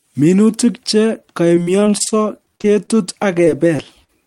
Minutik che kaimionso ketut akebel